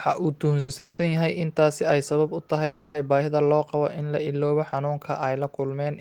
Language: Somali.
Waxa uu tuhunsan yahay in taasi ay sabab u tahay baahida loo qabo in la iloobo xanuunkii ay la kulmeen